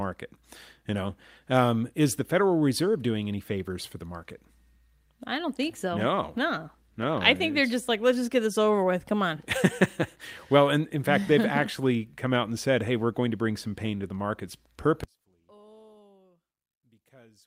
market. You know, um, is the Federal Reserve doing any favors for the market? I don't think so. No. No. No, I think they're just like, let's just get this over with. Come on. well, and in fact, they've actually come out and said, hey, we're going to bring some pain to the markets purposefully. Oh because we